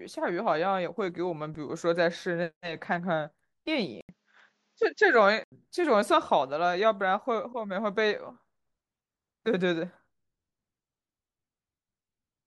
下雨好像也会给我们，比如说在室内看看电影，这这种这种算好的了，要不然后后面会被，对对对